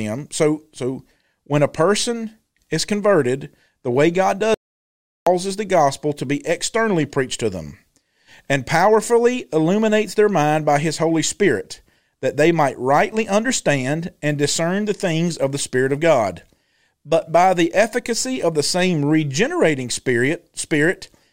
them, so so when a person is converted, the way God does causes the gospel to be externally preached to them and powerfully illuminates their mind by his Holy Spirit, that they might rightly understand and discern the things of the Spirit of God. But by the efficacy of the same regenerating spirit, spirit,